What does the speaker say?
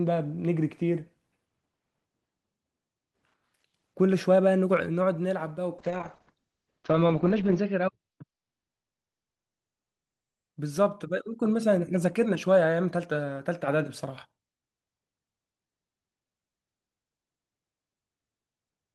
بقى بنجري كتير كل شويه بقى نقعد نقعد نلعب بقى وبتاع فما ما كناش بنذاكر بالظبط ب- ممكن مثلا احنا ذاكرنا شويه ايام ثالثه ثالثه اعدادي بصراحه